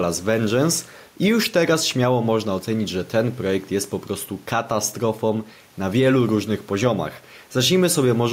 Las Vengeance i już teraz śmiało można ocenić, że ten projekt jest po prostu katastrofą na wielu różnych poziomach. Zacznijmy sobie może